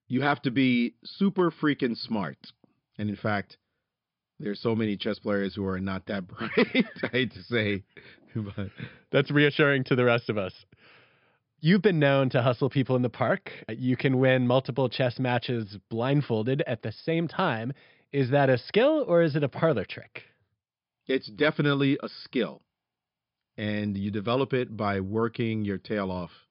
You have to be super freaking smart. And in fact, there's so many chess players who are not that bright, I hate to say. But that's reassuring to the rest of us. You've been known to hustle people in the park. You can win multiple chess matches blindfolded at the same time. Is that a skill or is it a parlor trick? It's definitely a skill and you develop it by working your tail off